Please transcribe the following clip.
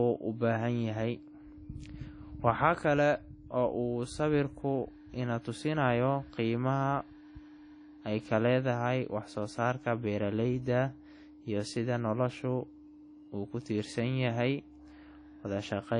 u baahan yahay. Waxa kale oo uu sawirku ina tusayaa qiimaha ay ka leedahay wax soo saarka beeraleyda iyo sida noloshu u ku tiirsan tahay wada-shaqeynka